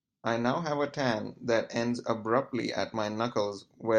I now have a tan that ends abruptly at my knuckles where